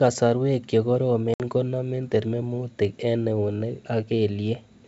kasarwek che koromen konamin termemutik eng' eunek ak kelye